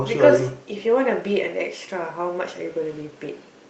because if you want to be an extra how much are you gonna be paid